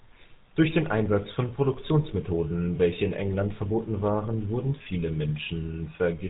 Durch den Einsatz von Produktionsmethoden, welche in England verboten waren, wurden viele Menschen